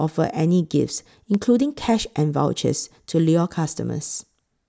offer any gifts including cash and vouchers to lure customers